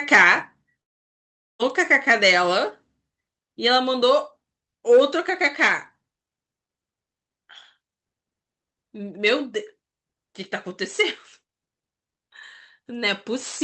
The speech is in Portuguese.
k o k k k dela. E ela mandou outro k K K. Meu Deus, o que que tá acontecendo? Não é possível.